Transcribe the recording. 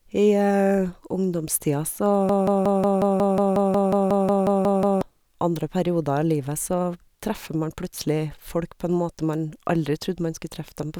I ungdomstida så andre perioder av livet så treffer man plutselig folk på en måte man aldri trodde man skulle treffe dem på